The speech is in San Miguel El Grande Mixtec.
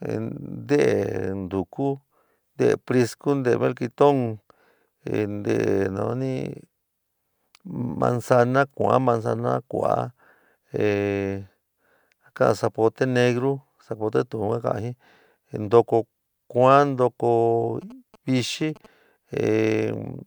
ehh nte'é ntukú, nte'é priscu, nte'é melocoton, nte'é nani manzana kua'a, manzana ku'an, ehh ka'an zapote negrú. zapote tuún ka ka'an jɨ'n, ntoko kuaán, ntoko ixɨ,